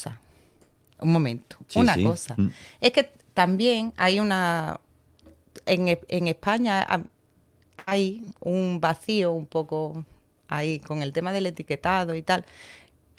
Un momento, una cosa. Mm. Es que también hay una... En, en España hay un vacío un poco ahí con el tema del etiquetado y tal,